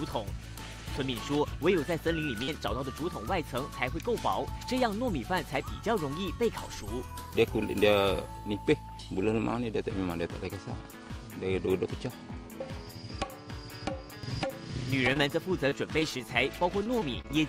筒。村民说，唯有在森林里面找到的竹筒外层才会够薄，这样糯米饭才比较容易被烤熟。女人们则负责准备食材，包括糯米、椰